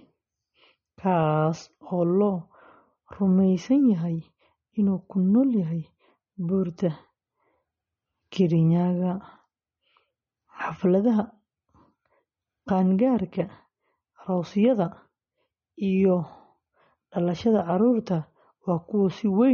kaas oo la rumeysan yahay inuu ku nool yahay buurta Kirinyaga. Xafladaha qaan-gaarka, aroosyada, iyo dhalashada carruurta waa kuwo si weyn